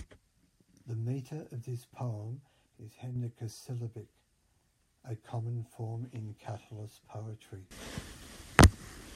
The meter of this poem is hendecasyllabic, a common form in Catullus's poetry.